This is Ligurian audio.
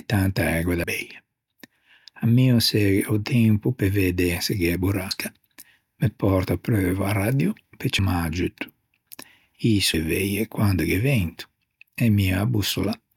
tanta ægua da beie. Ammio o tempo pe vedde se gh'é borrasca, me pòrto apreuo a radio pe ciammâ aggiutto, ïso e veie quande gh'é vento e ammio a bussola